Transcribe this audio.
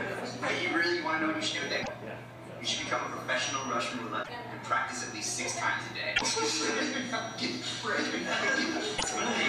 Alright. you really want to know what you should do with that Yeah. You should become a professional Russian roulette and practice at least six times a day. freaking prick.